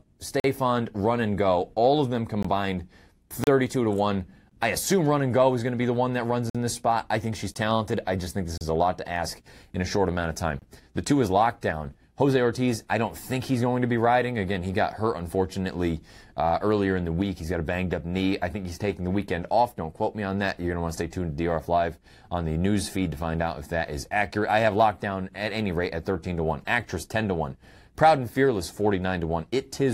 Stay Fond, Run and Go, all of them combined 32 to 1. I assume Run and Go is going to be the one that runs in this spot. I think she's talented. I just think this is a lot to ask in a short amount of time. The two is Lockdown. Jose Ortiz, I don't think he's going to be riding. Again, he got hurt, unfortunately, uh, earlier in the week. He's got a banged up knee. I think he's taking the weekend off. Don't quote me on that. You're going to want to stay tuned to DRF Live on the news feed to find out if that is accurate. I have lockdown at any rate at 13 to 1. Actress 10 to 1. Proud and Fearless 49 to 1. It Tiz